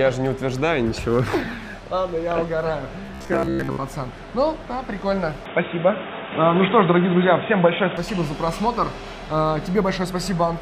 Я же не утверждаю ничего. Ладно, я угораю. Скромняга, пацан. Ну, да, прикольно. Спасибо. А, ну что ж, дорогие друзья, всем большое спасибо за просмотр. А, тебе большое спасибо, Антон,